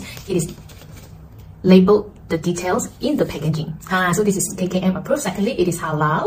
it is labeled the details in the packaging. Ah, so this is KKM approved. Secondly, it is halal.